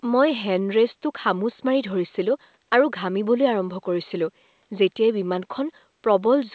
মই হেণ্ড ৰেষ্টটো খামোচ মাৰি ধৰিছিলো আৰু ঘামিবলৈ আৰম্ভ কৰিছিলো যেতিয়া বিমানখন প্ৰবল